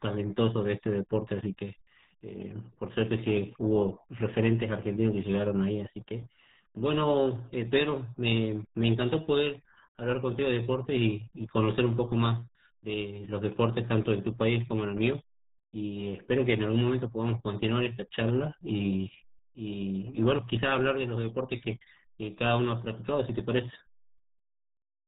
talentosos de este deporte, así que eh, por suerte sí hubo referentes argentinos que llegaron ahí, así que bueno, eh, Pedro, me, me encantó poder hablar contigo de deportes y, y conocer un poco más de los deportes, tanto en tu país como en el mío, y espero que en algún momento podamos continuar esta charla y, y, y bueno, quizás hablar de los deportes que que cada uno ha practicado, si te parece.